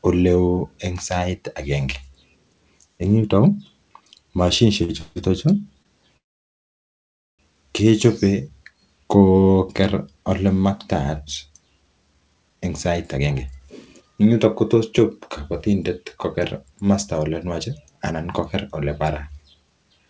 oleo eng sait akenge eng yuto mashinishek chuto chu kechopen koker olemaktaat eng sait akenge ing yutok ko tos chop kobotindet koker komosta ole imwach anan koker ole paraa